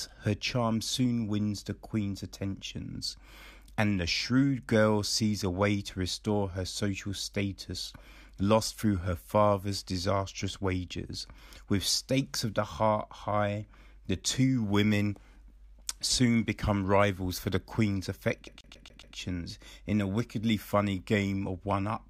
her charm soon wins the Queen's attentions, and the shrewd girl sees a way to restore her social status lost through her father's disastrous wages. With stakes of the heart high, the two women soon become rivals for the Queen's affections in a wickedly funny game of one up